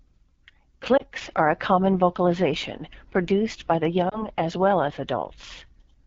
'Click's are a common vocalization, produced by the young as well as adults.